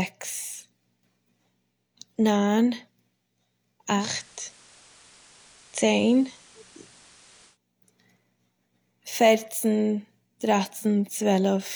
זעקס, ניין, אכט, צען, פערצן, דרייצן, און צוועלף,